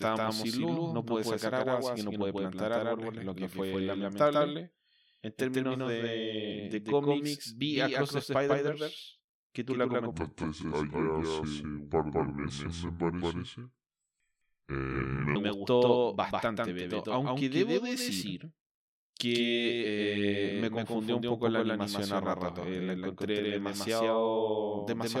estábamos sin luz, no pude sacar agua, así que no pude plantar árboles, lo que fue lamentable en términos de, de cómics, vi Across the Spider-Verse, que tú la comentaste allá hace un par de meses, me parece. Eh, me gustó bastante, Beto. Aunque debo decir que eh, me confundió un poco la animación a ratos. Eh, la encontré demasiado, demasiado